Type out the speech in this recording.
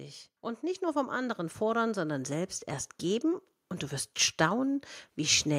wichtig. Und nicht nur vom anderen fordern, sondern selbst erst geben. Und du wirst staunen, wie schnell